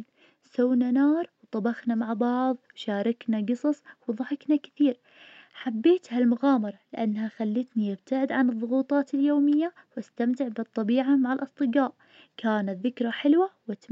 سونا نار وطبخنا مع بعض وشاركنا قصص وضحكنا كثير, حبيت هالمغامرة لأنها خلتني أبتعد عن الضغوطات اليومية, واستمتع بالطبيعة مع الأصدقاء, كانت ذكرى حلوة